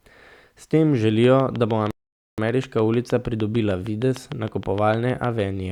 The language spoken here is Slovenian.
S tem želijo, da bo Ameriška ulica pridobila videz nakupovalne avenije.